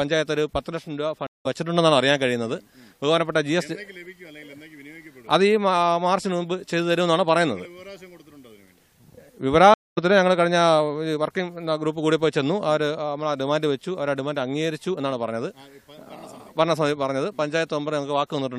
പഞ്ചായത്ത് ഒരു പത്ത് ലക്ഷം രൂപ ഫണ്ട് വച്ചിട്ടുണ്ടെന്നാണ് അറിയാൻ കഴിയുന്നത് ബഹുമാനപ്പെട്ട ജി എസ് ടി അത് ഈ മാർച്ചിന് മുമ്പ് ചെയ്തു തരുമെന്നാണ് പറയുന്നത് വിവരാശം കൊടുത്തിട്ട് ഞങ്ങൾ കഴിഞ്ഞ വർക്കിംഗ് ഗ്രൂപ്പ് കൂടി പോയി ചെന്നു അവർ നമ്മൾ ആ ഡിമാൻഡ് വെച്ചു അവർ ആ ഡിമാൻഡ് അംഗീകരിച്ചു എന്നാണ് പറഞ്ഞത് ഭരണസമിതി പറഞ്ഞത് പഞ്ചായത്ത് മെമ്പർ ഞങ്ങൾക്ക് വാക്ക് തന്നിട്ടുണ്ട്